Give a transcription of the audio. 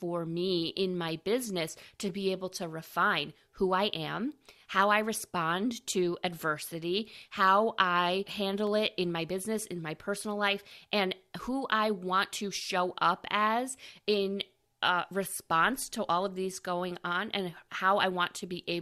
for me in my business to be able to refine who I am, how I respond to adversity, how I handle it in my business, in my personal life, and who I want to show up as in uh, response to all of these going on and how I want to be